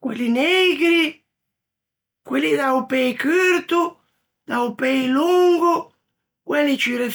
quelli neigri, quelli da-o pei curto, da-o pei longo, quelli ciù